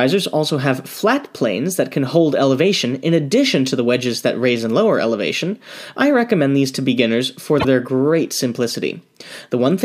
risers also have flat planes that can hold elevation in addition to the wedges that raise and lower elevation, I recommend these to beginners for their great simplicity. The one